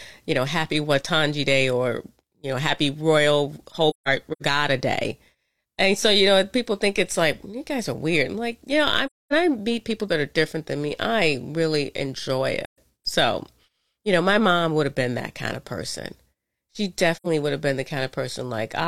you know, happy Waitangi Day or you know, happy Royal Hobart Regatta Day. And so, you know, people think it's like, you guys are weird. I'm like, you know, I'm I meet people that are different than me, I really enjoy it. So, you know, my mom would have been that kind of person. She definitely would have been the kind of person like